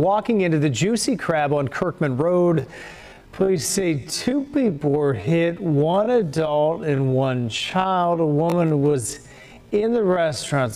walking into the Juicy Crab on Kirkman Road. Police say two people were hit, one adult and one child. A woman was in the restaurant's